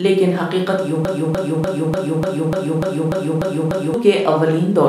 لیکن حقیقت یوں کے اولین دور